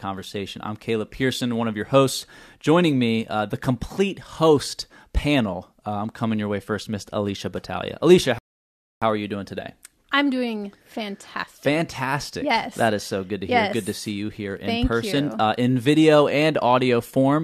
conversation? I'm Caleb Pearson, one of your hosts. Joining me, uh, the complete host panel. Uh, I'm coming your way first, Miss Alicia Battaglia. Alicia, how are you doing today? I'm doing fantastic. Fantastic. Yes. That is so good to hear. Yes. Good to see you here in Thank person, uh, in video and audio form,